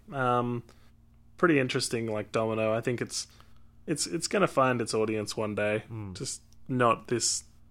um, pretty interesting. Like Domino, I think it's it's it's gonna find its audience one day. Mm. Just not this